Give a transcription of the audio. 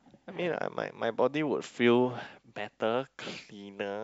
I mean like my my body would feel better thinner